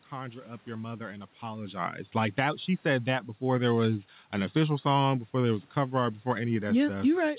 conjure up your mother and apologize. Like that. She said that before there was an official song, before there was a cover art, before any of that yeah, stuff. You right.